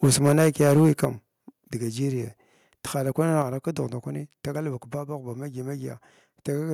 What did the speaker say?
uss ma nayi kiyavuwi kam dga jiriyai tihala kwan ma nungha nung kdugh ndakwani dagal vak babagh ba ma dyə ma dyəga tagak